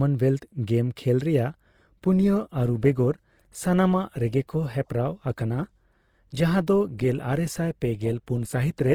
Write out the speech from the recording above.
Commonwealth game ᱠᱷᱮᱞ ᱨᱮᱭᱟᱜ ᱯᱩᱱᱭᱟᱹ ᱟᱹᱨᱩ ᱵᱮᱜᱚᱨ ᱥᱟᱱᱟᱢᱟᱜ ᱨᱮᱜᱮᱠᱚ ᱦᱮᱯᱨᱟᱣ ᱟᱠᱟᱱᱟ ᱡᱟᱦᱟᱸᱫᱚ ᱜᱮᱞᱟᱨᱮᱥᱟᱭ ᱯᱮᱜᱮᱞ ᱯᱩᱱ ᱥᱟᱹᱦᱤᱛ ᱨᱮ